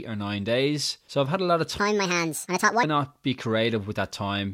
or 9 days. So I've had a lot of time in my hands and I thought why not be creative with that time